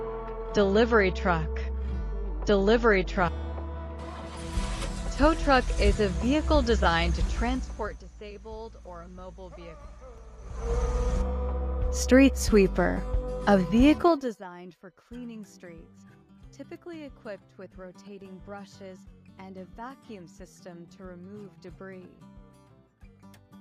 Delivery truck. Delivery truck Tow truck is a vehicle designed to transport disabled or mobile vehicles. Street sweeper, a vehicle designed for cleaning streets, typically equipped with rotating brushes and a vacuum system to remove debris.